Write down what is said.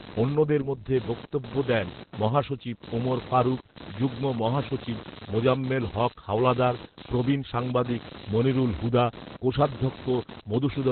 অন্যদের মধ্যে বক্তব্য দেন মহাসচিব ওমর ফারুক, যুগ্ম মহাসচিব মোজাম্মেল হক হাওলাদার, প্রবীণ সাংবাদিক মনিরুল হুদা, কোষাধ্যক্ষ মধুসূধন